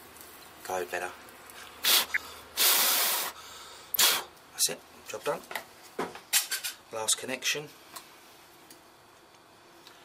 go better. That's it, job done. Last connection.